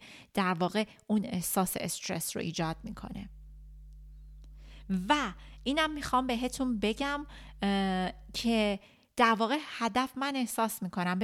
در واقع اون احساس استرس رو ایجاد میکنه و اینم میخوام بهتون بگم که در واقع هدف من احساس میکنم